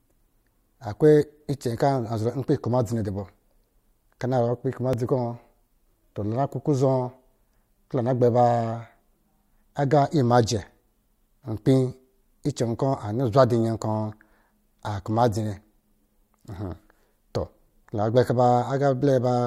itse nkpi kumadzi nnɛ dɔ bɔ la na ku kuzɔ kɔ̄ la na gbɛ ba agā imajɛ nkpi icɛ kɔ̄ an nɔ zwa dɔ̄ nyɛ kɔ̄ a kumadzi nnɛ to la gbɛ kabɛ, agā blɛ ba